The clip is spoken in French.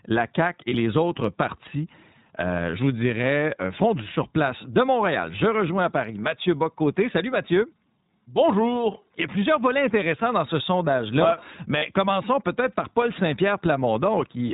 La CAQ et les autres partis euh, je vous dirais, euh, font du sur place de Montréal. Je rejoins à Paris Mathieu Boccoté. Salut Mathieu. Bonjour. Il y a plusieurs volets intéressants dans ce sondage-là, mais commençons peut-être par Paul Saint-Pierre Plamondon, qui